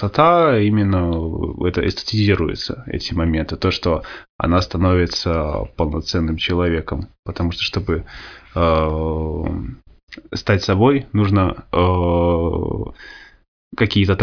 красота именно э, это эстетизируется, эти моменты. То, что она становится полноценным человеком. Потому что, чтобы э, стать собой, нужно э, какие-то